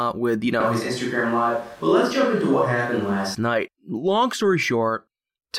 with, you know, his Instagram live, but let's jump into what happened last night. Long story short,